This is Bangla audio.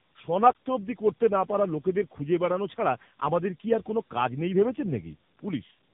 সনাক্ত অবধি করতে না পারা লোকদের খুঁজে বেড়ানো ছাড়া আমাদের কি আর কোনও কাজ নেই ভেবেছেন নাকি? পুলিশ